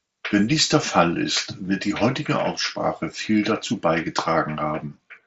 Wenn dies der Fall ist, wird die heutige Aussprache viel dazu beigetragen haben.